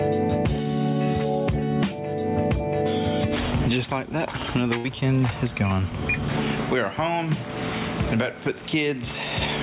just like that, another weekend is gone. We are home and about to put the kids